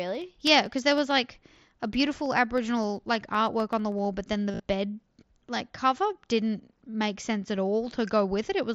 really? Yeah, because there was like a beautiful Aboriginal like artwork on the wall, but then the bed like cover didn't make sense at all to go with it. It was